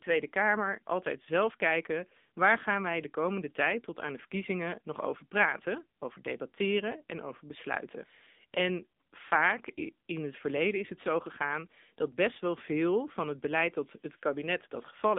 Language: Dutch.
Tweede Kamer altijd zelf kijken waar gaan wij de komende tijd tot aan de verkiezingen nog over praten, over debatteren en over besluiten. En vaak in het verleden is het zo gegaan dat best wel veel van het beleid dat het kabinet dat gevallen